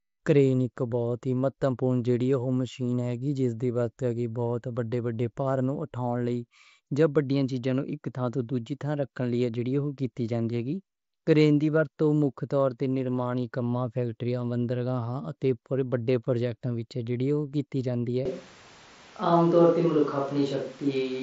کرین اک بہت مہتوپورن مشین ہے گی، جس دا کم ہے بہت وڈے وڈے پاراں نوں اٹھاؤن لئی۔ جیہڑی ورتوں کیتی جاندی ہے، کرین دی گل توں مک طور تے نِرمانی کماں، فیکٹریاں، بندرگاہ اتے وڈے پرجیکٹاں وچ جیہڑی ورتوں کیتی جاندی ہے۔ عام طور تے منکھ اپنی شکتی